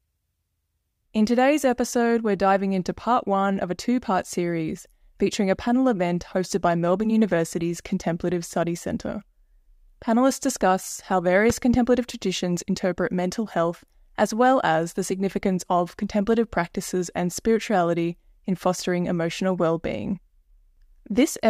In today's episode, we're diving into part one of a two part series featuring a panel event hosted by Melbourne University's Contemplative Study Centre. Panelists discuss how various contemplative traditions interpret mental health as well as the significance of contemplative practices and spirituality in fostering emotional well-being. This